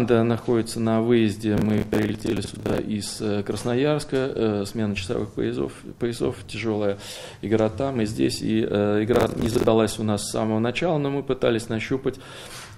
находится на выезде. Мы прилетели сюда из Красноярска. Смена часовых поясов, поясов тяжелая игра там и здесь. И игра не задалась у нас с самого начала, но мы пытались нащупать.